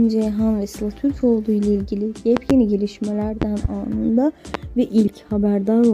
Ceyhan ve Sıla Türkoğlu ile ilgili yepyeni gelişmelerden anında ve ilk haberdar